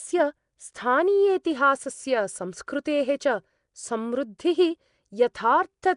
स्थानीयेतिहासस्य, संस्कृतेः च समृद्धिः यथार्थतया